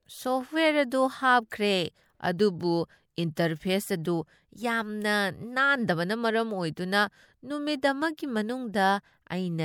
software ꯑꯗꯨ ꯍꯥꯞꯈ꯭ꯔꯦ ꯑꯗꯨꯕꯨ ꯏꯟꯇꯔꯐꯦꯁ ꯑꯗꯨ ꯌꯥꯝꯅ ꯅꯥꯟꯗꯕꯅ ꯃꯔꯝ ꯑꯣꯏꯗꯨꯅ ꯅꯨꯃꯤꯠ ꯑꯃꯒꯤ ꯃꯅꯨꯡꯗ ꯑꯩꯅ